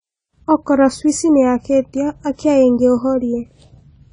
okorwo cwici niyakiitio akĩa ingi uhorie